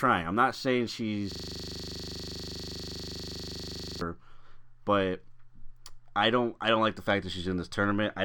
trying. I'm not saying she's but I don't I don't like the fact that she's in this tournament. I